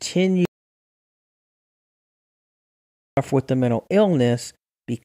continue suffer with a mental illness